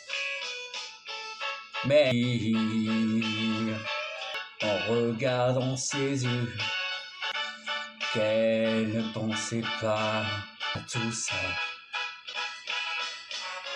Mais dire, en regardant ses yeux, qu'elle ne pensait pas à tout ça.